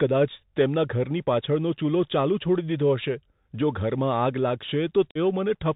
કદાચ તેમના ઘરની પાછળનો ચૂલો ચાલુ છોડી દીધો હશે. જો ઘરમાં આગ લાગશે, તો તેઓ મને